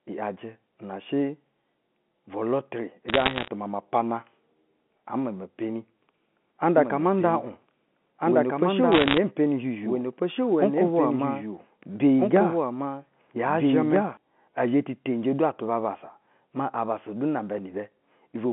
i’yajɛ inɛ shɛ volontɛri igɛ ɛɛ, hieŋ tu mama pana ee meme peni, anda akak ama nda uŋ, iwɛnɛ po shɛ iwɛnɛ ce mpeni uhiuhiu o. nkwubɛ iwɛ maa beyi ga yaa zhɛmɛ ɛ zhɛ ti teyinjɛ du atuba abassa maa abassa du namba ni bɛ. Ibɛ